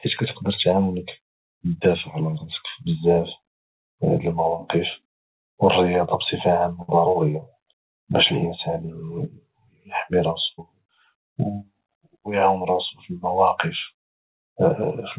حيت كتقدر تعاونك دافع على راسك في بزاف د المواقف والرياضة بصفة عامة ضرورية باش الانسان احمي راسو ويعاون راسو في